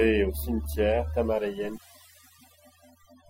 au cimetière Tama Reien